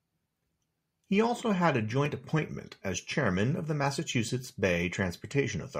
He also had a joint appointment as chairman of the Massachusetts Bay Transportation